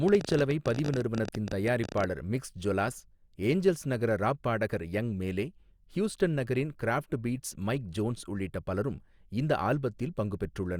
மூளைச்சலவை பதிவு நிறுவனத்தின் தயாரிப்பாளர் மிக்ஸ் ஜொலாஸ் ஏஞ்சல்ஸ் நகர ராப் பாடகர் யங் மேலே ஹ்யூஸ்டன் நகரின் க்ராஃப்ட்பீட்ஸ் மைக் ஜோன்ஸ் உள்ளிட்ட பலரும் இந்த ஆல்பத்தில் பங்கு பெற்றுள்ளனர்.